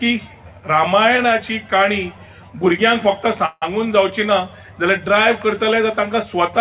की रामायणाची काणी भुरग्यांक फक्त सांगून जावची ना जाल्यार ड्रायव्ह करतले तर तांकां स्वता